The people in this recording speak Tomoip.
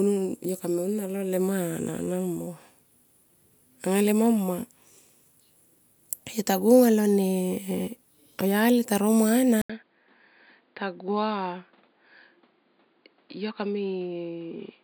unun anga le ngoma a nana, angalo ngoma mma. Yo go ngalo lone, auyali yo taro mana ta gua yo kame